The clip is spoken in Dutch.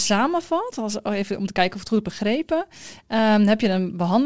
samenvat, als, oh, even om te kijken of het goed begrepen. Um, heb je een behandeling